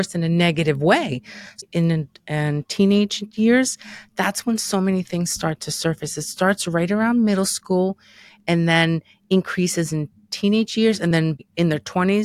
in a negative way. In and teenage years, that's when so many things start to surface. It starts right around middle school, and then increases in teenage years and then in their 20s,